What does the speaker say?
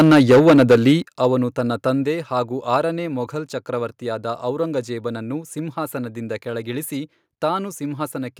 ತನ್ನ ಯೌವನದಲ್ಲಿ, ಅವನು ತನ್ನ ತಂದೆ ಹಾಗೂ ಆರನೇ ಮೊಘಲ್ ಚಕ್ರವರ್ತಿಯಾದ ಔರಂಗಜೇಬನನ್ನು ಸಿಂಹಾಸನದಿಂದ ಕೆಳಗಿಳಿಸಿ, ತಾನು ಸಿಂಹಾಸನಕ್ಕೆ